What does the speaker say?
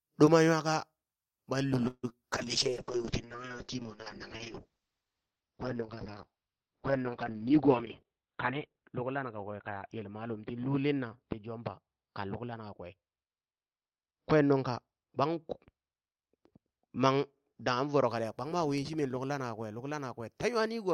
duman nwaka ɓalul kalishe bayo tin nanghe nwatimo na nanghe yo, kwen nuŋka sha, kwen nuŋka nigomi kane luk lana kakwe ka yel malum tin lulina ti jampa, kan lukna kakwe. kwen nuŋka kpangk mang dangha voro kaliya kpang mo win shimi luk lana kakwe luk lana kakwe ta nwa nigomi